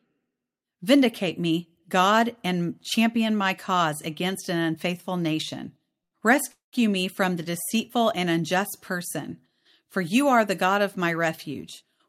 Vindicate me, God and champion my cause against an unfaithful nation. Rescue me from the deceitful and unjust person, for you are the God of my refuge.